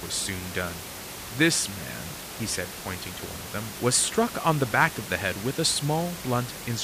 was soon done. This man, he said, pointing to one of them, was struck on the back of the head with a small, blunt